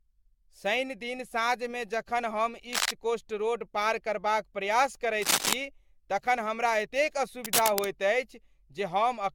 शनिदिन साँझमे जखन हम ईस्ट कोस्ट रोड पार करबाक प्रयास करैत छी तखन हमरा एतेक असुविधा होइत अछि जे हम